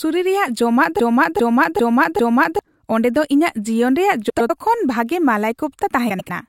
ᱨᱮᱭᱟᱜ ᱡᱚᱢᱟᱜ ᱫᱚ ᱾ ᱚᱸᱰᱮ ᱫᱚ ᱤᱧᱟᱜ ᱡᱤᱭᱚᱱ ᱨᱮᱭᱟᱜ ᱡᱚᱛᱚ ᱠᱷᱚᱱ ᱵᱷᱟᱜᱮ ᱢᱟᱞᱟᱭ ᱠᱳᱯᱷᱛᱟ ᱛᱟᱦᱮᱸᱠᱟᱱᱟ ᱾